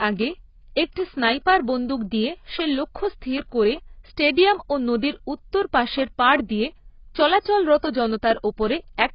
আগে একটি স্নাইপার বন্দুক দিয়ে সে লক্ষ্য স্থির করে স্টেডিয়াম ও নদীর উত্তর পাশের পাড় দিয়ে চলাচলরত জনতার ওপরে